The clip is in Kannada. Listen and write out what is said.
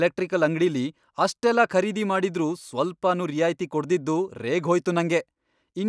ಎಲೆಕ್ಟ್ರಿಕಲ್ ಅಂಗ್ಡಿಲಿ ಅಷ್ಟೆಲ್ಲ ಖರೀದಿ ಮಾಡಿದ್ರೂ ಸ್ವಲ್ಪನೂ ರಿಯಾಯ್ತಿ ಕೊಡ್ದಿದ್ದು ರೇಗ್ಹೋಯ್ತು ನಂಗೆ,